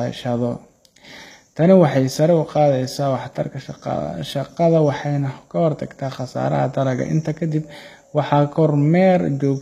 goosashada. Tani waxay sare u qaadaysaa waxtarka shaqada waxayna ka hortagtaa khasaaraha dalagga. Intaa kadib, waxaan kormeer joogto